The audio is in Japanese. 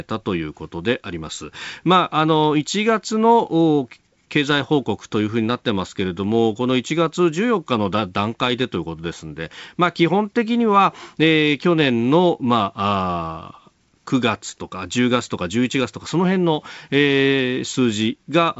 たということであります。まあ、あの1月の経済報告というふうになってますけれども、この1月14日の段階でということですんで、まあ、基本的には、えー、去年の、まああ9月とか10月とか11月とかその辺の、えー、数字が